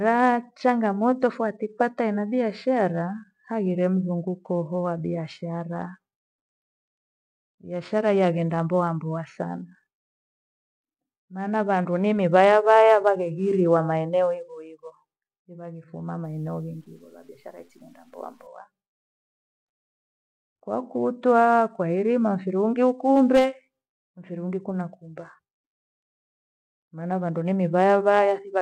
meraa changamoto fwazipata ena biashara, haghire msunguko- ho wa biashara. Biashara yaghenda mboa mboa sana maana vandu ni nimivaya vaya vaghegiriwa maeneo hivo hivo. Nivagifuma maeneo vengi hivo va biashara echi nenda mboa mboa. Kwakutwa kwairima firungi ukumbe mfirungi kuna kumba maana vandu nimivaya vaya